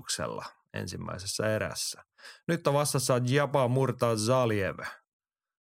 ensimmäisessä erässä. Nyt on vastassa Jaba Zaliev,